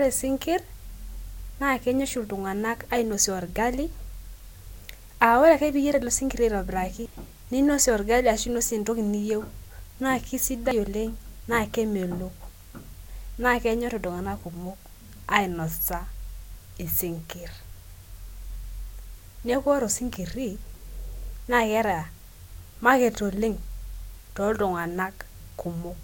sinkir na kenya oshi ltunganak ainosie orgali a ore oshi ninosie orgali ashu inosie entoki niyieu na kenyor iltunganak kumok ainosa isinkir neaku ore osinkiri na keeta maket oleng toltunganak kumok